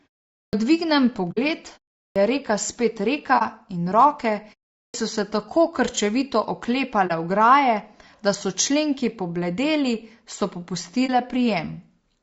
dvignem pogled, je reka spet reka in roke, so se tako krčevito oklepale ograje, da so členki pobledeli, so popustile prijem.